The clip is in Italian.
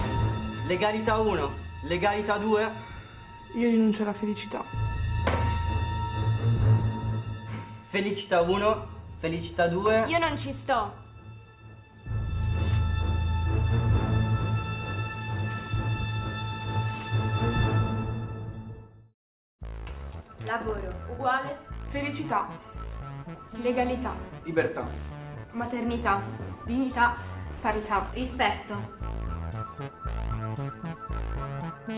Legalità 1, legalità 2. Io rinuncio alla felicità. Felicità 1, felicità 2. Io non ci sto. Lavoro uguale felicità, legalità, libertà, maternità, dignità, parità, rispetto.